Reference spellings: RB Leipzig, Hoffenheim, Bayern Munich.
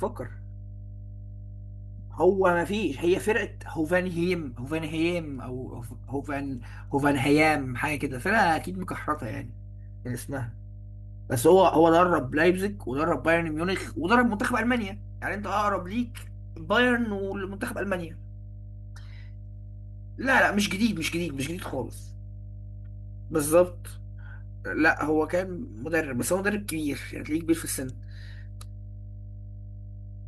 فكر هو ما فيش هي فرقه هوفنهيم هوفنهيم او هوف- هوفن هوفنهيام حاجه كده فرقه اكيد مكحرته يعني من اسمها بس هو هو درب لايبزيج ودرب بايرن ميونخ ودرب منتخب المانيا يعني انت اقرب ليك بايرن والمنتخب المانيا لا لا مش جديد مش جديد مش جديد خالص بالظبط لا هو كان مدرب بس هو مدرب كبير يعني تلاقيه كبير في السن